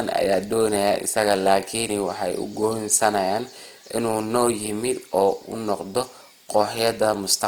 ayaa doonayay isaga laakiin waxa uu go’aansaday inuu noo yimaado oo uu noqdo kooxdayada